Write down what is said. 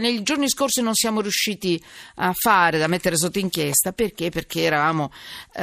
nei giorni scorsi non siamo riusciti a fare, da mettere sotto inchiesta, perché? Perché eravamo,